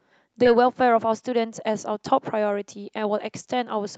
the the welfare of our students as our top priority and will extend our